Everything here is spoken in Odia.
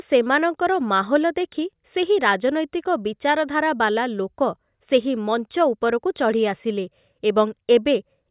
ସେମାନଙ୍କର ମାହୋଲ ଦେଖି ସେହି ରାଜନୈତିକ ବିଚାରଧାରା ବାଲା ଲୋକ ସେହି ମଂଚ ଉପରକୁ ଚଢ଼ି ଆସିଲେ ଏବଂ ଏବେ